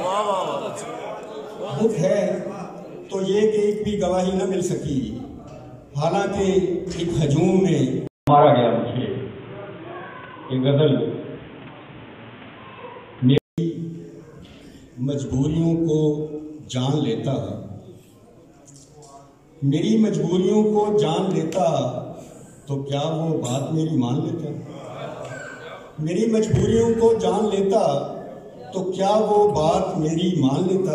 دکھ ہے تو یہ کہ ایک بھی گواہی نہ مل سکی حالانکہ ایک ہجوم میں مارا گیا مجھے یہ غزل میری مجبوریوں کو جان لیتا میری مجبوریوں کو جان لیتا تو کیا وہ بات میری مان لیتا میری مجبوریوں کو جان لیتا تو کیا وہ بات میری مان لیتا